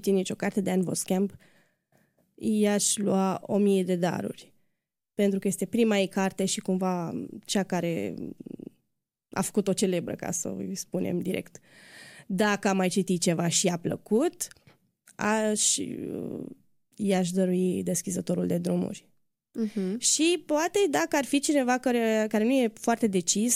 nicio carte de Anne Voskamp, i-aș lua o mie de daruri. Pentru că este prima ei carte și cumva cea care a făcut-o celebră, ca să o spunem direct. Dacă a mai citit ceva și a plăcut, aș, i-aș dărui deschizătorul de drumuri. Uh-huh. Și poate dacă ar fi cineva care, care nu e foarte decis,